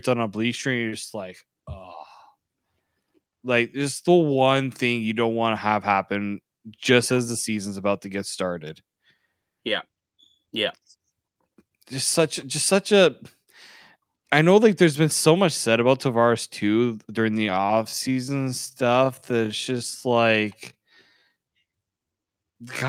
it's an oblique strain, you're just like, oh. Like, it's the one thing you don't want to have happen just as the season's about to get started. Yeah. Yeah. Just such just such a I know like there's been so much said about Tavares too during the off season stuff that it's just like guy